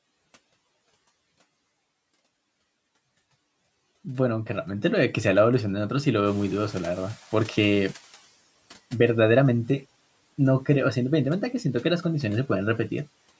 Bueno, aunque realmente lo de que sea la evolución de nosotros sí lo veo muy dudoso, la verdad. Porque verdaderamente no creo, o sea, independientemente de que siento que las condiciones se pueden repetir,